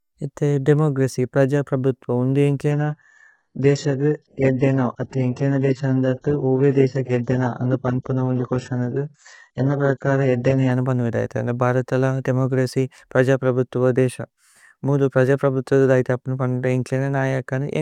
Democracy പ്രജപ്രഭുത്വ ഉന്ദി ഏന്ക്ലേഇന ദേസഗ്। ഏദ്ദേന അഥി ഏന്ക്ലേഇന ദേസഗ് അന്ധത്തു ഉവേ ദേസഗ്। ഏദ്ദേന അന്ധു പന്പുന ഉന്ജി കോശനഗു ഏന്ന പ്രകര। ഏദ്ദേന ജനു പനുവേദ ഭ്ഹരതല ദേമോച്രച്യ് പ്രജപ്। അഭുത്വ ദേസമ് മുലു പ്രജപ്രഭുത്വ ദൈഥി അപ്പുന। പനുവേദ ഏന്ക്ലേഇന നായകന